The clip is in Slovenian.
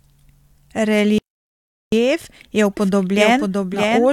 Relief je upodobljen na ožjem delu